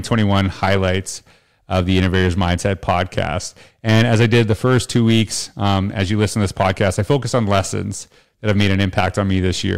2021 highlights of the Innovators Mindset podcast. And as I did the first two weeks, um, as you listen to this podcast, I focus on lessons that have made an impact on me this year,